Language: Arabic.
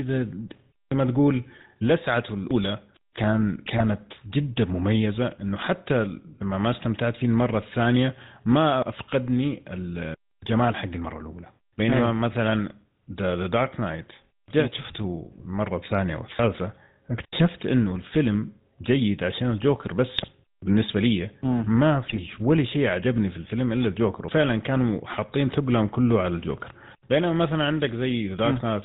كذا كما تقول لسعته الاولى كان كانت جدا مميزه انه حتى لما ما استمتعت فيه المره الثانيه ما افقدني الجمال حق المره الاولى بينما هي. إيه. مثلا ذا دارك نايت جاء شفته المره الثانيه والثالثه اكتشفت انه الفيلم جيد عشان الجوكر بس بالنسبه لي ما في ولا شيء عجبني في الفيلم الا الجوكر وفعلا كانوا حاطين ثقلهم كله على الجوكر بينما مثلا عندك زي دارك نايت